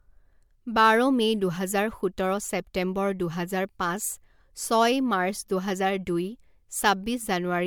বাৰ মে' দুহাজাৰ, সোতৰ ছেপ্তেম্বৰ দুহাজাৰ পাচঁ, ছয় মাৰ্চ দুহাজাৰ দুই, ছাব্বিছ জানুৱাৰী